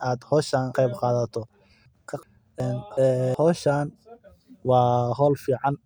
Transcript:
Howshan waa fiican,